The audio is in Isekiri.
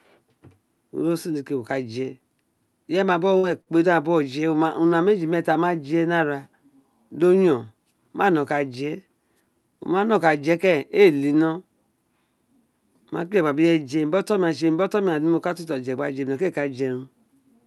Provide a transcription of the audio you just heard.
orusun ke wo ka ka je irsye ma bu uwo wu we kenn wó kpe agháun di a uwo je una wene mejr meeta ma wr uaere wa je ni ara do yon ma ni ka je wo ma nọ kan je keresin ee le i nó wo ma kpé ireye dr a bi uwo je tsitsi emi bi oton mi ma je emi br ọtọn mi ma je dr mo ka tu tu je ene ma je